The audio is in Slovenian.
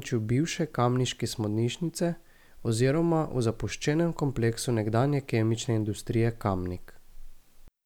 območju bivše kamniške smodnišnice oziroma v zapuščenem kompleksu nekdanje Kemične industrije Kamnik.